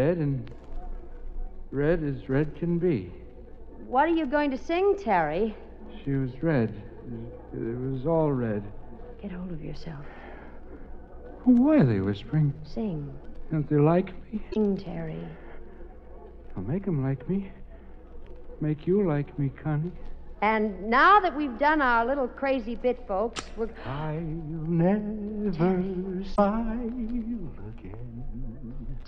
dead and red as red can be. What are you going to sing, Terry? She was red. It was all red. Get hold of yourself. Why are they whispering? Sing. Don't they like me? Sing, Terry. I'll make 'em like me. Make you like me, Connie. And now that we've done our little crazy bit, folks, we're. I'll never Terry. smile again.